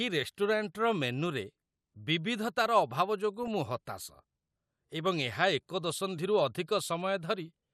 ରେଷ୍ଟୁରାଣ୍ଟର ମେନୁରେ ବିବିଧତାର ଅଭାବ ଯୋଗୁଁ ମୁଁ ହତାଶ, ଏବଂ ଏହା ଏକ ଦଶନ୍ଧିରୁ ଅଧିକ ସମୟ ଧରି